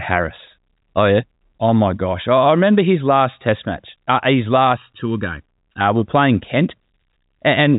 Harris. Oh yeah. Oh my gosh! I, I remember his last Test match, uh, his last tour game. Uh, we're playing Kent, and,